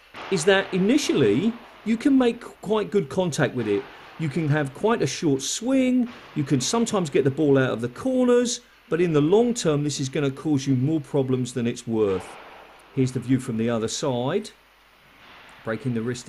is that initially you can make quite good contact with it. You can have quite a short swing, you can sometimes get the ball out of the corners, but in the long term, this is going to cause you more problems than it's worth. Here's the view from the other side. Breaking the wrist